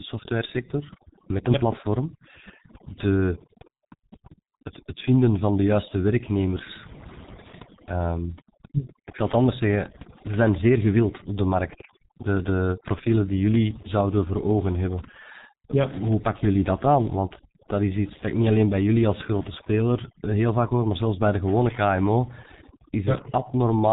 software sector, met een platform. De, het, het, vinden van de juiste werknemers. Ehm, ik zal het anders zeggen, ze zijn zeer gewild op de markt. De, de profielen die jullie zouden voor ogen hebben. Hoe pakken jullie dat aan? Want dat is iets dat ik niet alleen bij jullie als grote speler heel vaak hoor, maar zelfs bij de gewone KMO is het abnormaal